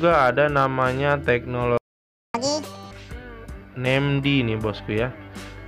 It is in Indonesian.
juga ada namanya teknologi NMD nih bosku ya